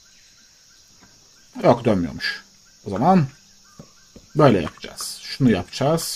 Yok dönmüyormuş. O zaman böyle yapacağız. Şunu yapacağız.